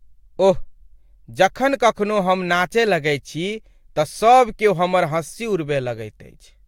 ओह, जखन कखनो हम नाचय लगैत छी तँ सभ क्यौ हमर हंसी उड़बय लगैत अछि।